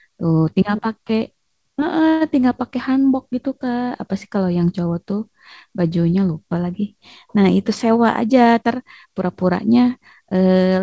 tuh tinggal pakai Heeh, tinggal pakai hanbok gitu Kak apa sih kalau yang cowok tuh bajunya lupa lagi nah itu sewa aja ter pura-puranya eh,